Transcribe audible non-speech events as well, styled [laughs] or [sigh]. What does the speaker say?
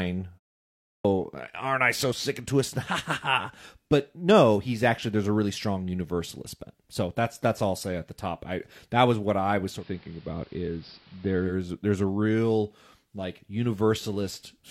oh aren't i so sick and twisted [laughs] ha ha ha but no he's actually there's a really strong universalist bent so that's that's all i'll say at the top i that was what i was sort of thinking about is there's there's a real like universalist